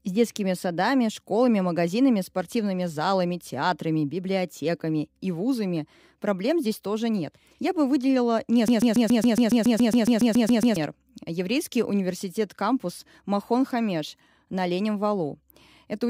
С ботаническими садами, школами, магазинами, спортивными залами, театрами, библиотеками и вузами проблем здесь тоже нет. Я бы выделила несколько например, Еврейский университет-кампус Махон-Хамеш на Ленем валу. Это